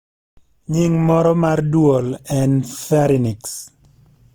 Nying moro mar duol en pharynx